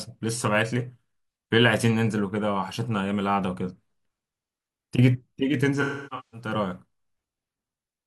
لسه باعت لي بيقول لي عايزين ننزل وكده وحشتنا ايام القعده وكده تيجي تيجي تنزل معانا ولا انت إيه رايك